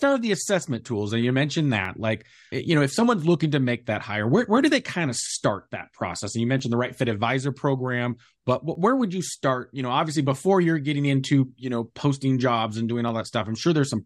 start with the assessment tools. And you mentioned that, like, you know, if someone's looking to make that hire, where, where do they kind of start that process? And you mentioned the right fit advisor program, but where would you start? You know, obviously before you're getting into, you know, posting jobs and doing all that stuff, I'm sure there's some